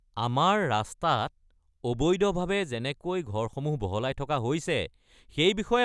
আমাৰ ৰাস্তাত অবৈধভাৱে যেনেকৈ ঘৰসমূহ বহলাই থকা হৈছে সেই বিষয়ে